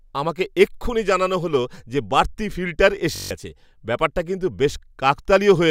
আমাকে এক্ষুনি জানানো হল যে বাড়তি ফিল্টার এসে গেছে। ব্যাপারটা কিন্তু বেশ কাকতালীয় হয়ে